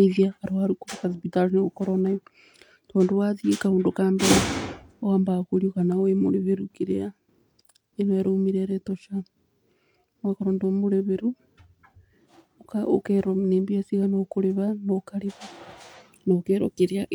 gũteithia arwaru kũrĩba thibitari nĩ gũkorwo nĩ ũndũ wa thiĩ kaũndũ ka mbere wambaga kũrio kana wĩmũrĩbĩru kĩrĩa ĩno ĩraumire ĩretwo SHA.Okorwo ndũrĩ mũrĩbĩru ũkerwo nĩ mbia cigana ũkũrĩba na ũkarĩba na ũkerwo kĩrĩa